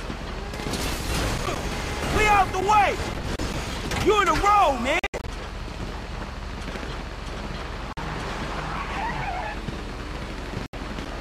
We out the way! You in a row, man!